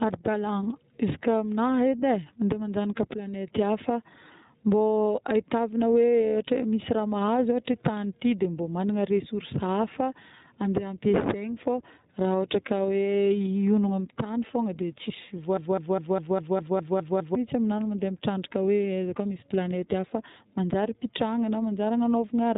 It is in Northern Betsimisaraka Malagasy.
Ara-dalagna, izy ka amina edy mande manjagnaka planète afa mbô ahitagna hoe ohatra hoe raha misy raha mahazo ohatra tagny ty mba magnana ressource hafa ande ampiasaigny fô raha ohatra ka hoe hiognona amin-tagny fôgna de tsisy fivoaragna, amina, ny mande mitrandraka hoe aiza kô misy planète hafa manjary ipetrahagna na manjary hagnanaovagna